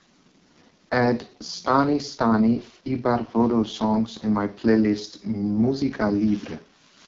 add Stani, stani Ibar vodo songs in my playlist música libre